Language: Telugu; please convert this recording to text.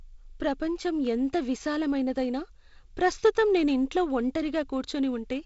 ప్రపంచం ఎంత విశాలమైనదైనా, ప్రస్తుతం నేను ఇంట్లో ఒంటరిగా కూర్చోని ఉంటే